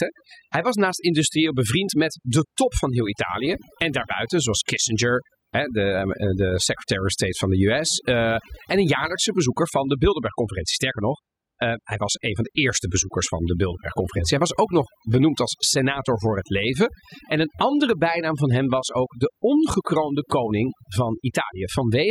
Hè? Hij was naast industrieel bevriend met de top van heel Italië. En daarbuiten, zoals Kissinger, hè, de, eh, de Secretary of State van de US. Eh, en een jaarlijkse bezoeker van de Bilderberg-conferentie. Sterker nog, eh, hij was een van de eerste bezoekers van de Bilderberg-conferentie. Hij was ook nog benoemd als senator voor het leven. En een andere bijnaam van hem was ook de ongekroonde koning van Italië. Vanwege